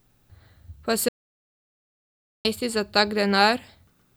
Pa se najesti za tak denar!